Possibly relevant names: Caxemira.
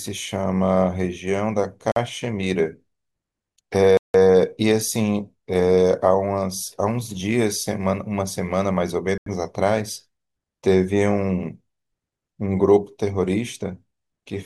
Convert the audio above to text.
se chama região da Caxemira. É, E assim, é, há umas, há uns dias, semana, uma semana mais ou menos atrás, teve um, um grupo terrorista que